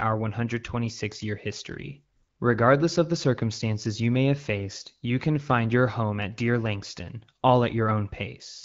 our 126 year history. Regardless of the circumstances you may have faced, you can find your home at Dear Langston, all at your own pace.